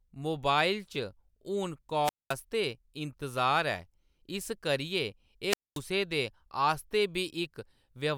mobile च हून call आस्तै इंतजार ऐ, इस करियै कुसै दे आस्तै बी इक